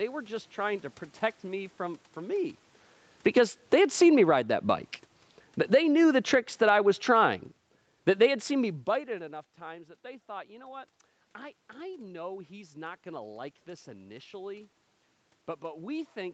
were just trying to protect me from, from me because they had seen me ride that bike. They knew the tricks that I was trying. That they had seen me bite it enough times that they thought, you know what? I, I know he's not going to like this initially, but, but we think